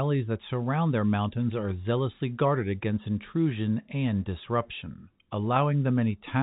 valleys that surround their mountains are zealously guarded against intrusion and disruption, allowing the many